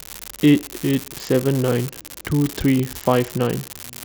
eight eight seven nine two three five nine